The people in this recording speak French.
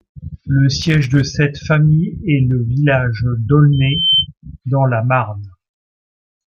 Le siège de cette famille est le village d'Aulnay, dans la Marne.